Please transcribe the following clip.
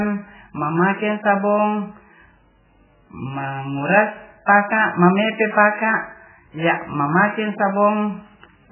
mamake sabong manguras paka mangepe paka ya mamake sabing